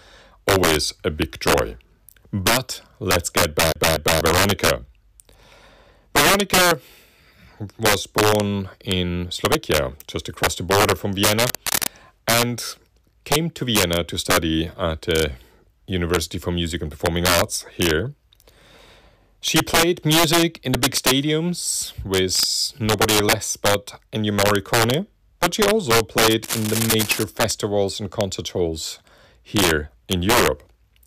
Always a big joy. But let's get back Veronica. Veronica was born in Slovakia, just across the border from Vienna, and came to Vienna to study at the University for Music and Performing Arts here. She played music in the big stadiums with nobody less but Ennio Morricone, but she also played in the major festivals and concert halls here in Europe.